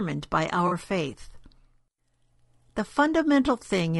by our faith. The fundamental thing